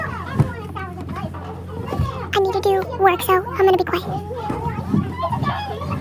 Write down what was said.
I need to do work, so I'm going to be quiet.